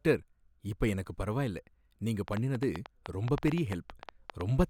Doctor, இப்ப எனக்கு பரவாயில்ல. நீங்க பண்ணினது ரொம்ப பெரிய ஹெல்ப். ரொம்ப